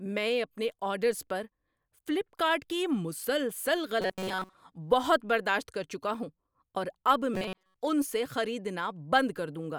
میں اپنے آرڈرز پر فلپ کارٹ کی مسلسل غلطیاں بہت برداشت کر چکا ہوں اور اب میں ان سے خریدنا بند کر دوں گا۔